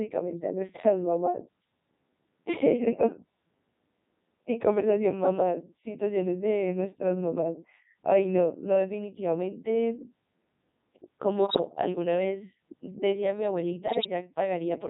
básicamente a nuestras mamás. Pero Sí, conversación mamás, situaciones de nuestras mamás. Ay, no, no, definitivamente, como alguna vez decía mi abuelita, ella pagaría